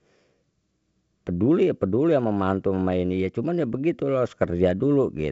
peduli peduli ama mantu ama ini ya cuman ya begitu los kerja dulu